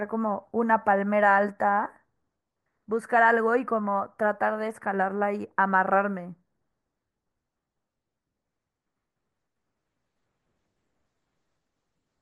como una palmera alta, buscar algo y como tratar de escalarla y amarrarme.